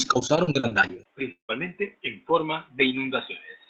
causaron gran daño, principalmente en forma de inundaciones.